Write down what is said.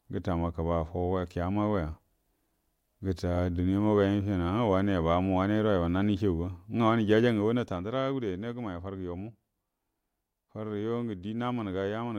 gəta makəba faw guaya, kiyama goya, gəta duniya ma goya ngəwə, yece wane yaba amua kuru wanero yaba nan ngwə yəceguwa ngwə wanə jaja ngagunwa nəta dara guədoya yuo gəmai’a fərgə you mu, farrə gə die namunagayamunə